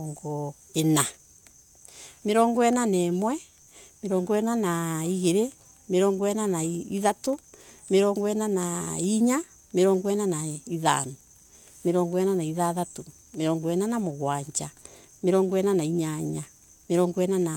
mirongo ina, mirongo ina na imwe, mirongo ina na igiri, mirongo ina na ithatu, mirongo ina na inya, mirongo ina ithano, mirongo ina na mugwanja, mirongo ina na inyanya, mirongo ina